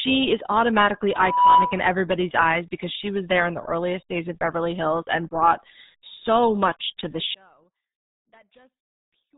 she is automatically iconic in everybody's eyes because she was there in the earliest days of Beverly Hills and brought so much to the show